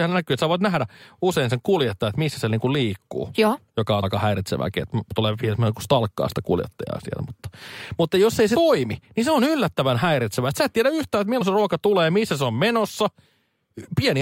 sehän näkyy, että sä voit nähdä usein sen kuljettaja, että missä se niinku liikkuu. Joo. Joka on aika häiritseväkin, että tulee vielä joku stalkkaa sitä kuljettajaa siellä. Mutta, mutta jos ei se toimi, niin se on yllättävän häiritsevää. Sä et tiedä yhtään, että milloin se ruoka tulee, missä se on menossa. Pieni